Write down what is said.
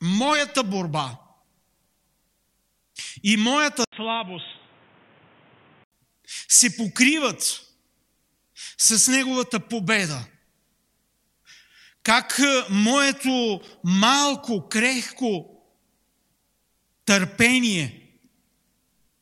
моята борба и моята слабост се покриват с Неговата победа. Как моето малко, крехко търпение